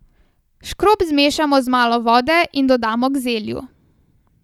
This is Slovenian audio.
Škrob zmešamo z malo vode in dodamo k zelju.